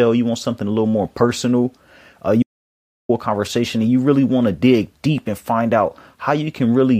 you want something a little more personal, uh, you full conversation and you really want to dig deep and find out how you can really